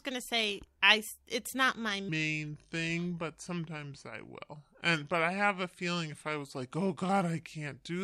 gonna say I. It's not my main thing, but sometimes I will. And but I have a feeling if I was like, oh God, I can't do